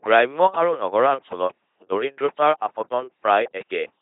গ্ৰাম্য আৰু নগৰাঞ্চলত দৰিদ্ৰতাৰ আপতন প্ৰায় একে।